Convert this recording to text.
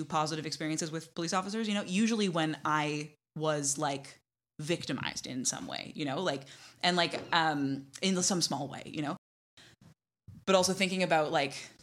positive experiences with police officers. You know, usually when I was like victimized in some way. You know, like and like um in some small way. You know, but also thinking about like